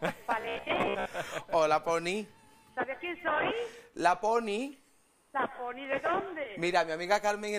Palete. Hola, Pony. ¿Sabes quién soy? La Pony. ¿La Pony de dónde? Mira, mi amiga Carmen es